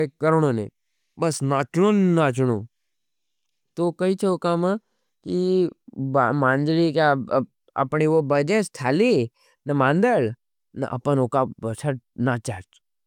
कही करणो ने। बस नाचनो न नाचनो। तो कही छे होगा मांदर लेज, अपनी वो बजेज, थाली न मांदर लेज। न अपने होगा प्रकार नाचेज।